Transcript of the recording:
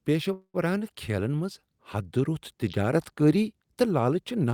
پیشورانہ کھیلن منز حدٕ رُس تجارت کٲری تہ لالچ چھےٚ